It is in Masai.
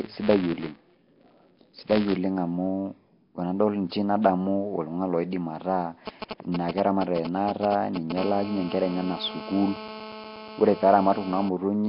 sidai oleng', sidai oleng' amu enadol nchi nadamu oltung'ani loidim ataa ina ake eramatare naata, ninye elaakinye inkera enyenak sukuul. Ore peeramat kuna motonyik